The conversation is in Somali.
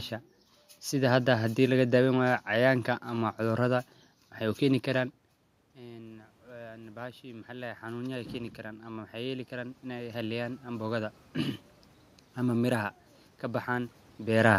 meesha, sidha hada hadii laga daweyn waayo cayayaanka ama cudurada waxaay keeni xanuunya ama waxaay yeeli karaan in aay haleeyan amboogada ama miraha kabaxaan beeraha,